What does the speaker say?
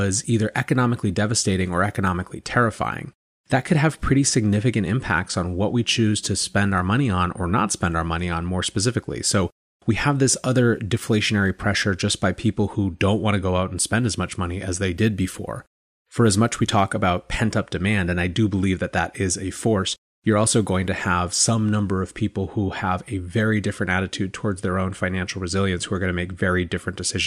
was either economically devastating or economically terrifying. That could have pretty significant impacts on what we choose to spend our money on or not spend our money on more specifically. So, we have this other deflationary pressure just by people who don't want to go out and spend as much money as they did before for as much we talk about pent up demand, and I do believe that that is a force, you're also going to have some number of people who have a very different attitude towards their own financial resilience who are going to make very different decisions,